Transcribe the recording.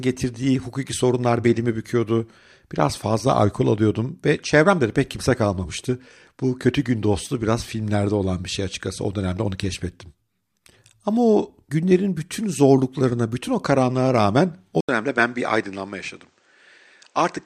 getirdiği hukuki sorunlar belimi büküyordu. Biraz fazla alkol alıyordum ve çevremde de pek kimse kalmamıştı. Bu kötü gün dostu biraz filmlerde olan bir şey açıkçası o dönemde onu keşfettim. Ama o günlerin bütün zorluklarına, bütün o karanlığa rağmen o dönemde ben bir aydınlanma yaşadım. Artık